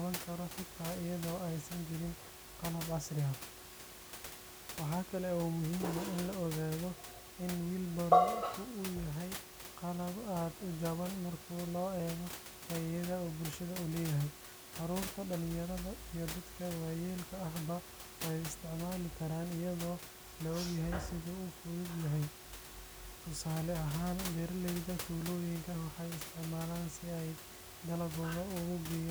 qaban karo xitaa iyadoo aysan jirin qalab casri ah. Waxaa kale oo muhiim ah in la ogaado in wheelbarrow-ku yahay qalab aad u jaban marka loo eego faa’iidada uu bulshada u leeyahay. Carruurta, dhallinyarada, iyo dadka waayeelka ahba way isticmaali karaan iyadoo la og yahay sida uu u fudud yahay. Tusaale ahaan, beeraleyda tuulooyinka waxay isticmaalaan si ay dalaggooda ugu geeyaan